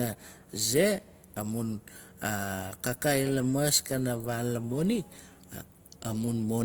Panaze. amun kakaai lamaskana vaal a moni.